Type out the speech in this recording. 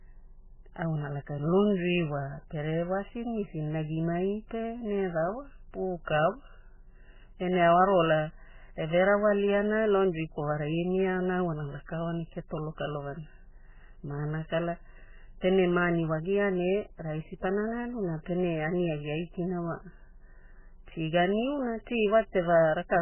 Au ana lakai ne laundry wa pere washing machine na gimai pe negawa puka wa. Ene ao aro ola eve rawaliana laundry kovara ie mia ao na au ana lakaoa ne ketolo kalovana mana kala'a. Pene ma'ani wagia ne raisi pana nanu na pene aniagi aikina wa tea ganiuna, tea whatever rakau